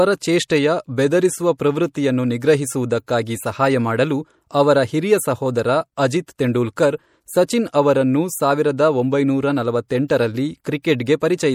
ಅವರ ಚೇಷ್ಟೆಯ, ಬೆದರಿಸುವ ಪ್ರವೃತ್ತಿಯನ್ನು ನಿಗ್ರಹಿಸುವುದಕ್ಕಾಗಿ ಸಹಾಯ ಮಾಡಲು, ಅವರ ಹಿರಿಯ ಸಹೋದರ, ಅಜಿತ್ ತೆಂಡೂಲ್ಕರ್, ಸಚಿನ್ ಅವರನ್ನು ಸಾವಿರದ ಒಂಬೈನೂರ ನಲವತ್ತೆಂಟರಲ್ಲಿ ಕ್ರಿಕೆಟ್ಗೆ